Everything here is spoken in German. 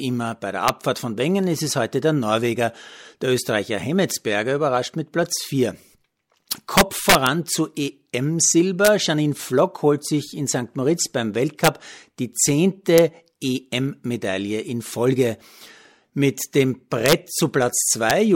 immer. Bei der Abfahrt von Wengen ist es heute der Norweger. Der Österreicher Hemmetsberger überrascht mit Platz 4. Kopf voran zu EM-Silber. Janine Flock holt sich in St. Moritz beim Weltcup die zehnte EM-Medaille in Folge. Mit dem Brett zu Platz 2,